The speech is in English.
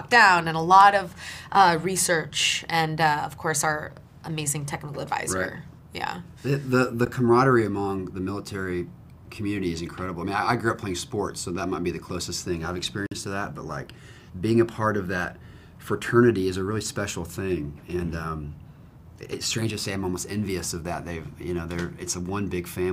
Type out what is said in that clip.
Down, and a lot of uh, research, and uh, of course, our amazing technical advisor. Right. Yeah. The, the, the camaraderie among the military community is incredible. I mean, I, I, grew up playing sports, so that might be the closest thing I've experienced to that. But like being a part of that fraternity is a really special thing, and um, it's strange to say I'm almost envious of that. They've, you know, they're it's a one big family,